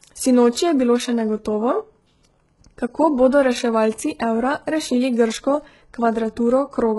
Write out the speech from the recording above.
Sinoči je bilo še negotovo, kako bodo reševalci evra rešili grško kvadraturo kroga.